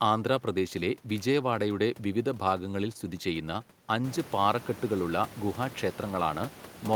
ആന്ധ്രാപ്രദേശിലെ വിജയവാഡയുടെ വിവിധ ഭാഗങ്ങളിൽ സ്ഥിതി ചെയ്യുന്ന അഞ്ച് പാറക്കെട്ടുകളുള്ള ഗുഹാക്ഷേത്രങ്ങളാണ്